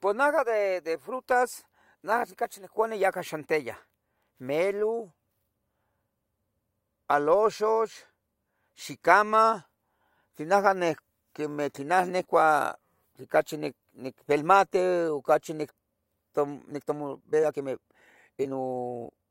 Pos najah de, de frutas, najah icachi niccuani yaca xanteyah, melun, aloxox, xicamah tlin najah neh, quemeh tlin nah necua. tlin cachi, nic, nicvilmate, ocachi nicto, nictomovea quemeh. inun,